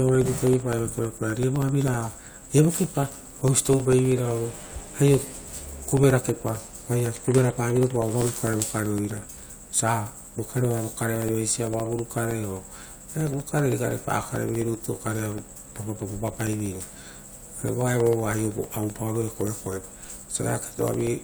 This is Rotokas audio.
aiooavai rutu aiopaevi koekoe ari evoavioga evo kepa oa oisi toupaiveira oisia aio kuvera kepa oaia kuvenapaviropao varukare vokre o oira vosa vokareo a vokareo okarea vaivaisia avo, avurukare oo evokareri garepa karevi rutu okare vi rutu pa paiveira evoa evoa uva aio oupaoveira koekoe vosia eake toavi